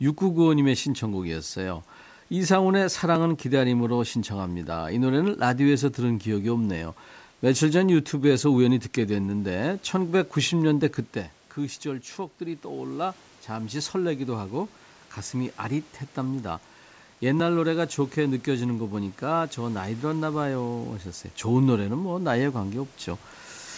6995님의 신청곡이었어요. 이상훈의 사랑은 기다림으로 신청합니다. 이 노래는 라디오에서 들은 기억이 없네요. 며칠 전 유튜브에서 우연히 듣게 됐는데 1990년대 그때 그 시절 추억들이 떠올라 잠시 설레기도 하고 가슴이 아릿했답니다. 옛날 노래가 좋게 느껴지는 거 보니까 저 나이 들었나 봐요 하셨어요. 좋은 노래는 뭐 나이에 관계없죠.